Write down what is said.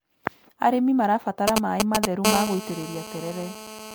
Arĩmi marabatara maaĩ matheru magũitĩrĩria terere.